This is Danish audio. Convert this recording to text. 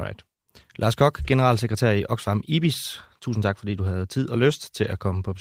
Alright. Lars Kok, generalsekretær i Oxfam IBIS, tusind tak, fordi du havde tid og lyst til at komme på